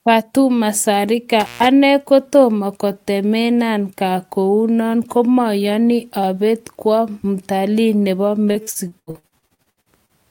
Fatuma Zarika:Ane kotomo kotemenan ga kounon komoyoni obet kwo mtali nebo Mexico.